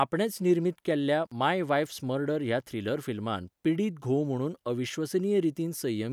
आपणेच निर्मीत केल्ल्या my wife's murder ह्या थ्रिलर फिल्मांत पिडीत घोव म्हणून अविश्वसनीय रितीन संयमी